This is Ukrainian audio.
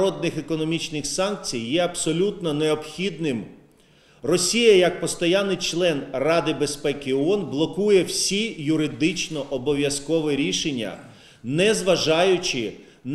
економічних санкцій є абсолютно необхідним. Росія, як постоянний член Ради безпеки ООН, блокує всі юридично обов'язкові рішення, незважаючи